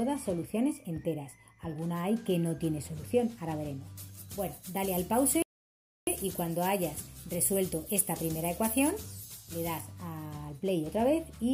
todas soluciones enteras. Alguna hay que no tiene solución, ahora veremos. Bueno, dale al pause y cuando hayas resuelto esta primera ecuación, le das al play otra vez